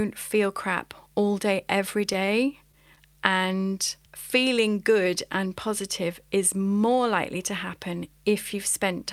feel crap all day every day and feeling good and positive is more likely to happen if you've spent